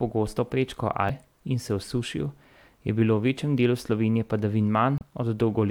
pogosto prečkal in se osušil, je bilo v večjem delu Slovenije padavin manj od